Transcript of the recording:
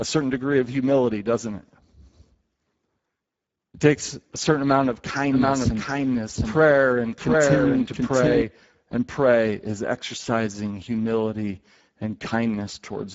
certain degree of humility, doesn't it? It takes a certain amount of kindness and prayer and continuing to pray and pray is exercising humility and kindness towards